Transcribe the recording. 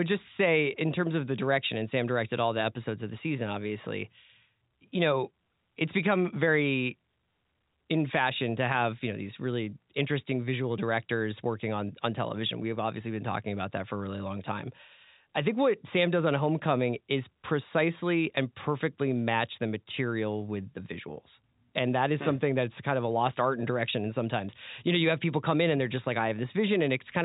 would just say in terms of the direction, and Sam directed all the episodes of the season, obviously, you know, it's become very in fashion to have you know these really interesting visual directors working on on television. We have obviously been talking about that for a really long time. I think what Sam does on Homecoming is precisely and perfectly match the material with the visuals. And that is hmm. something that's kind of a lost art and direction. And sometimes, you know, you have people come in and they're just like, I have this vision. And it's kind